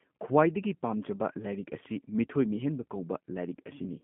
ꯈ꯭ꯋꯥꯏꯗꯒꯤ ꯄꯥꯝꯖꯕ ꯂꯥꯏꯔꯤꯛ ꯑꯁꯤ ꯃꯤꯊꯣꯏ ꯃꯤꯍꯦꯟꯕ ꯀꯧꯕ ꯂꯥꯏꯔꯤꯛ ꯑꯁꯤꯅꯤ꯫